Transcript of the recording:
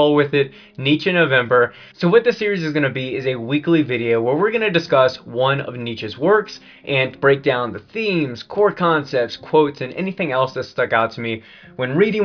with it Nietzsche November. So what this series is gonna be is a weekly video where we're gonna discuss one of Nietzsche's works and break down the themes, core concepts, quotes, and anything else that stuck out to me when reading